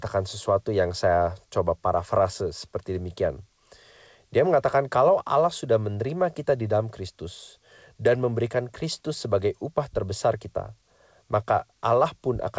mengatakan sesuatu yang saya coba parafrase seperti demikian. Dia mengatakan kalau Allah sudah menerima kita di dalam Kristus dan memberikan Kristus sebagai upah terbesar kita, maka Allah pun akan